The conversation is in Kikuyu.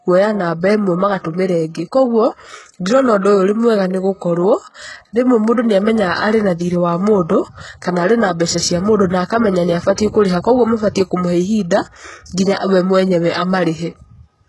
kuoya namba ĩmwe magatũmĩra ĩngĩ. Koguo ndirona ũndũ ũyũ wĩ mwega nĩ gũkorwo, rĩmwe mũndũ nĩamenyaga arĩ na thirĩ wa mũndũ kana arĩ na mbeca cia mũndũ na akamenya nĩ abatiĩ kũrĩha. Koguo mabatiĩ kũmũhe ihinda nginya we mwenyewe amarĩhe.